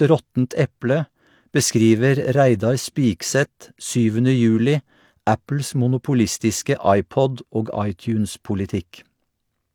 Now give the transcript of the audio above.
råttent eple" beskriver Reidar Spigseth 7. juli Apples monopolistiske iPod- og iTunes-politikk.